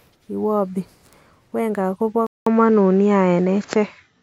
Iwobi:Wenger kobokomonut nia eng echeg